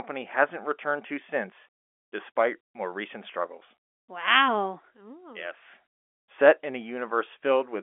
company hasn't returned to since, despite more recent struggles. Wow. Ooh. Yes. Set in a universe filled with